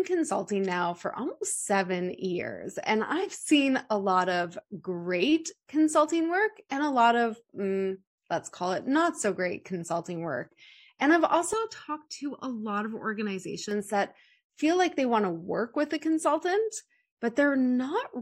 consulting now for almost seven years, and I've seen a lot of great consulting work and a lot of, mm, let's call it, not so great consulting work. And I've also talked to a lot of organizations that feel like they want to work with a consultant, but they're not